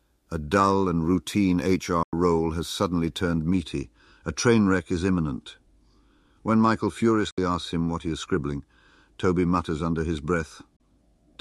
A dull and routine HR role has suddenly turned meaty. A train wreck is imminent. When Michael furiously asks him what he is scribbling, Toby mutters under his breath,